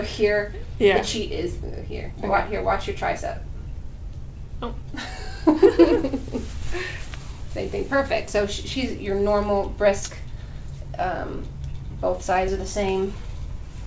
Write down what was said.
here. Yeah. The cheat is uh, here. Okay. Watch, here, watch your tricep. Oh. Same thing. Perfect. So sh she's your normal brisk. Um, both sides are the same,